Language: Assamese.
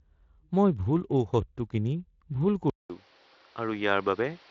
মই ভুল ঔষধটো কিনি ভুল কৰিলো আৰু ইয়াৰ বাবে